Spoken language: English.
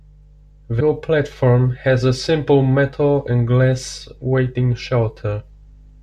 The single platform has a simple metal and glass waiting shelter.